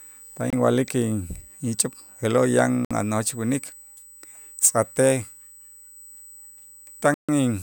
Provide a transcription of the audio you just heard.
tan inwa'lik in- inch'up je'lo' yan a' nojoch winik tz'ajtej tan